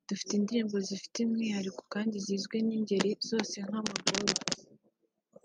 Dufite indirimbo zifite umwihariko kandi zizwi n’ingeri zose nka Magorwa